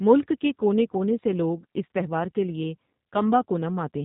ملک کے کونے کونے سے لوگ اس تہوار کے لیے کمباکونم آتے